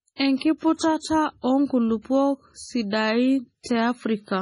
enkiputata oo nkulupuok sidain te Africa.